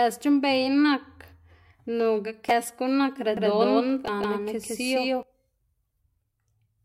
Kës c̲h̲uꞌnnbeyná nak nonga kës guꞌn nak redond gana quesillo.